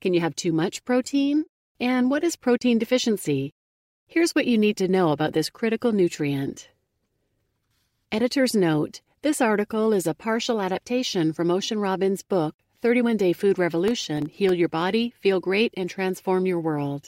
Can you have too much protein? And what is protein deficiency? Here's what you need to know about this critical nutrient. Editor's note this article is a partial adaptation from Ocean Robbins' book, 31 Day Food Revolution Heal Your Body, Feel Great, and Transform Your World.